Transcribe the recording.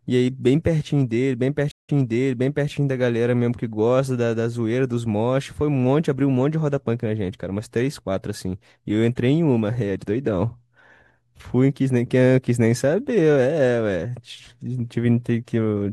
E aí, bem pertinho dele, bem pertinho da galera mesmo que gosta da, da zoeira, dos mosh. Foi um monte, abriu um monte de roda punk na gente, cara. Umas três, quatro, assim. E eu entrei em uma, é, doidão. Fui, quis nem, que- quis nem saber, é, ué. Tive, não tive- não